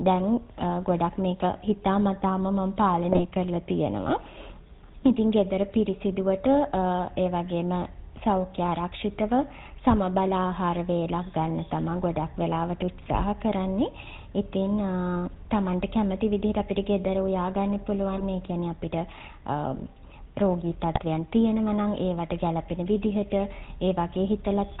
දැන් ගොඩක්ම ඒක හිතාමතාම මං පාලනය කරලා තියෙනවා. ඉතින් ගෙදර පිරිසිදුවට ඒ වගේම සෞඛ්‍යාරක්ෂිතව සමබල ආහාර වේලක් ගන්න තමා ගොඩක් වෙලාවට උත්සාහ කරන්නේ. ඉතින් තමන්ට කැමති විදිහට අපිට ගෙදර උයා ගන්න පුළුවන්නේ. ඒ කියන්නේ අපිට රෝගී තත්වයන් තියෙනවා නම් ඒවට ගැළපෙන විදිහට ඒ වගේ හිතලත්